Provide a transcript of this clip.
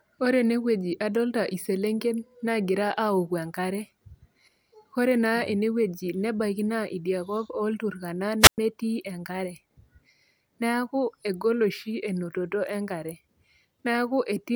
Ore enewueji naa adolita iselenken nagira aoku enkare , ore naa enewueji nebaiki naa india kop olturkana nemetii oshi enkare , neeku egol oshi elototo enkare neeku